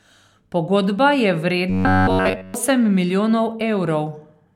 Pogodba je vredna skoraj osem milijonov evrov.